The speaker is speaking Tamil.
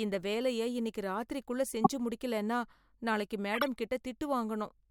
இந்த வேலைய இன்னிக்கு ராத்திரிக்குள்ள செஞ்சு முடிக்கலன்னா, நாளைக்கு மேடம் கிட்ட திட்டு வாங்கணும்.